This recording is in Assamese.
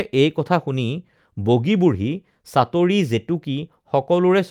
এই কথা শুনি বগী বুঢ়ী চাটৰি জেতুকী সকলোৰে